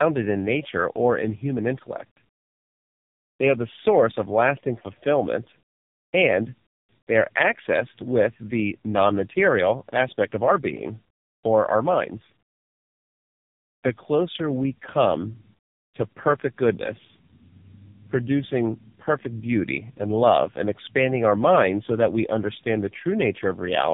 grounded in nature or in human intellect. They are the source of lasting fulfillment, and they are accessed with the non material aspect of our being or our minds the closer we come to perfect goodness, producing perfect beauty and love, and expanding our minds so that we understand the true nature of reality,